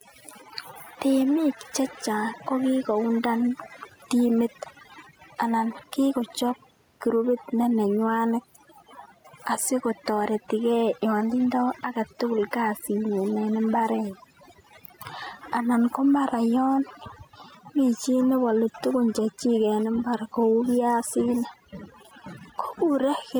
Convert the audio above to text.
Temik che chang ko kigoundan timit anan ko kigochop kurupit nenywanet asikotoreti ge yon tindo age tugul kasinyin en mbarenyin. Anan ko mara yon mi chi ne bole tugun chechik en mbar kou biasinik ko kure